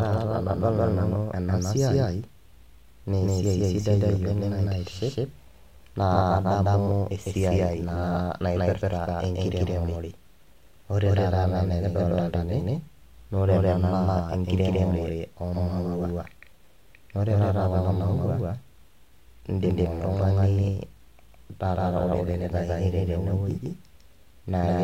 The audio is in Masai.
taata enadol nanu ena siai, nee esiai sidai oleng naitiship, naa kadamu esiai naa naipirta enkiremore, ore taata enaa enikidolta tene, ore ena naa enkiremore, omuaia, naa ore taata kuna maua idim oltungani taata. Ene wueji naa